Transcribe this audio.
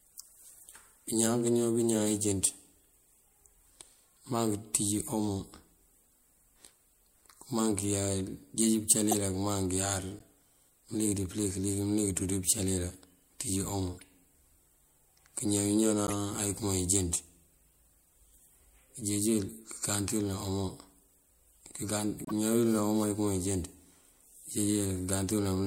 Pёñaw iñanu ejёnţ këmaŋ keţíji omo këmaŋ keyáari këjeeji pëcalira këmaŋ keyáari mëlik dí puliki. Këlik mëlik kanţú dí pëcalira kёñaw iñanáa ekёmee ejёnţ këjeeji gant yul ná omo. Kёñaw yul ná omo ekёmee ejёnţ këjeeji kagant yul ná